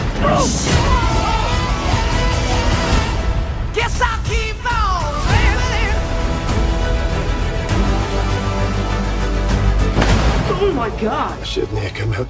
Oh my God! I shouldn't have come out